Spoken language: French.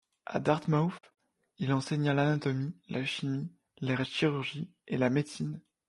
À Dartmouth, il enseigna l'anatomie, la chimie, la chirurgie et la médecine.